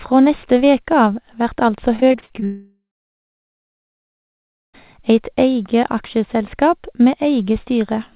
Frå neste veke av vert altså høgskulen eit eige aksjeselskap med eige styre.